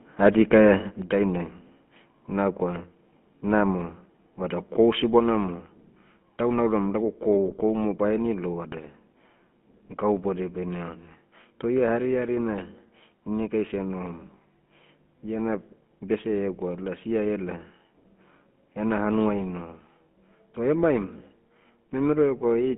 hadikaia dainai, nagwa, namo, vada kohu sibona mo, lau nauram lagu kohu, kohu mo baheni lou vada, gau boudei baine ore. Toh ia harihari na, inikai senohom. Iana bese egwa las ia ela, ena hanuai noho. Toh emaim, memero egwa